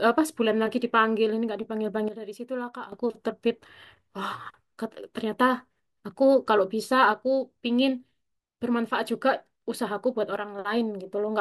apa sebulan lagi dipanggil ini nggak dipanggil-panggil dari situlah Kak aku terbit wah ket- ternyata aku kalau bisa aku pingin bermanfaat juga usahaku buat orang lain gitu loh nggak